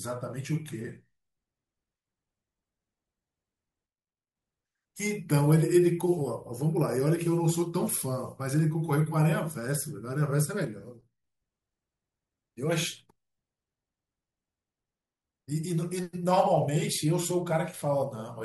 exatamente o que. Então, ele, ele co- ó, ó, vamos lá, e olha que eu não sou tão fã, mas ele concorreu com o Aranha Versa, velho. O Aranha Versa é melhor. Eu acho, e, e no- e normalmente eu sou o cara que fala, não, ó,